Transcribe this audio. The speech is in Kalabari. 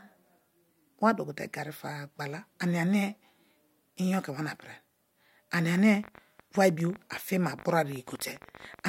wa dukute gari fara ani ane inyo ke wana prie ana ne wari bio a fi ma broi ye go te